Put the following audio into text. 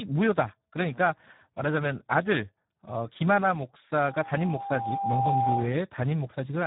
무효다 그러니까 말하자면 아들 어, 김하나 목사가 담임 목사직 명성교회의 담임 목사직을